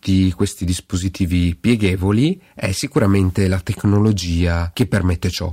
tutti questi dispositivi pieghevoli è sicuramente la tecnologia che permette ciò.